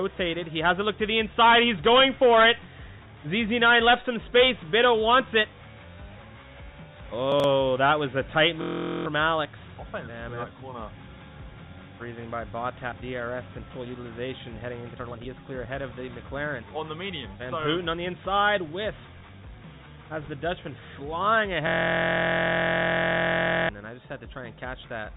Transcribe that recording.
rotated. He has a look to the inside. He's going for it. ZZ9 left some space. Bido wants it. Oh, that was a tight move from Alex. Offense will in that corner. Freezing by Bottas DRS and full utilization heading into turn one. He is clear ahead of the McLaren. On the medium. And so Putin on the inside. Wisp has the Dutchman flying ahead And I just had to try and catch that